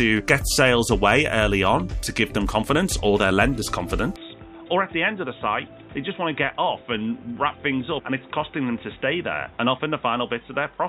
to get sales away early on to give them confidence or their lenders confidence or at the end of the site, they just want to get off and wrap things up, and it's costing them to stay there. And often the final bits of their profit